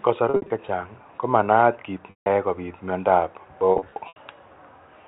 kasarwek chechang ko manaat kiit neyoe kobit miondop BOOP